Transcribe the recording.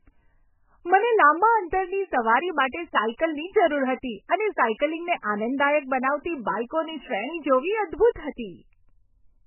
મને લાંબા અંતરની સવારી માટે સાઇકલની જરૂર હતી અને સાઇકલિંગને આનંદદાયક બનાવતી બાઇકોની શ્રેણી જોવી અદ્ભૂત હતી.